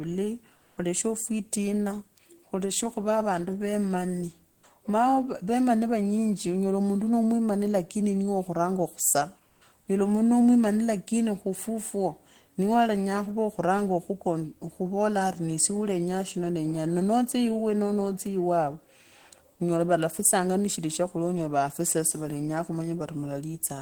vulei khuteshe fwitina, khulesha khuwa awandu veemani, maye vemani vanyinyi onyole mundu no mwinoni lakini niye wokhuranga khusave, onyele mundu no mwimane lakini, khufufwa niye wenyaa khuwa wo khuranga kukokhuvola eri nisye wenyaa. Notsya yiwewe nomba notya yiwewe unyola valafisanya nishili shakhulya unyola waavurei si vulenyaa khumanye khuri valalitsaa